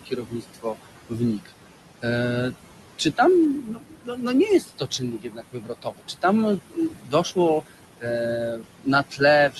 kierownictwo w NIK czy tam, no, no, no, nie jest to czynnik jednak wywrotowy, czy tam y, doszło e, na tle wszystkich